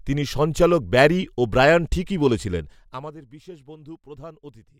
তিনি সঞ্চালক Barry, O'Brien, ঠিকই বলছিলেন, আমাদের বিশেষ বন্ধু, প্রধান, অতিথি